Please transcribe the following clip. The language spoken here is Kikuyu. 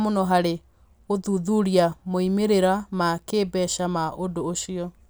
mũno harĩ gũthuthuria moimĩrĩro ma kĩĩmbeca ma ũndũ ũcio.